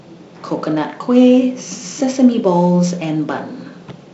Coconut Kuih Sesame Balls and Bun